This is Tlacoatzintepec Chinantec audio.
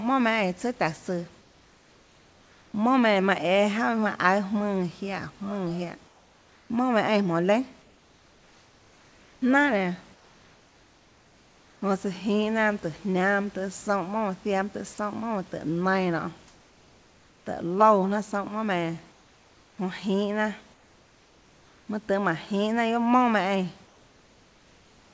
mounà meinhâ eínã tsùà taùå søã mounà meinhà eínã manã õâ jauà ninã juáhã aùâ jmùnã jiaè jmùnã jiaè mounà meinhâ eínã monå leínà jnanà nénåjonã søã jinhâ jnanàtùhå jniánâ mønâ tøhê soúnhã mounà ziaã mønâ tøhê soúnhã mounàtùhå nainã nonê táhå loúã jnanà soúnhã mounà meinhâ eínã onã jinhâ jnanàmønâ tùhå mánå jinhâ jnanà guiohà mounà meinhâ eínã jonã rounå jnanà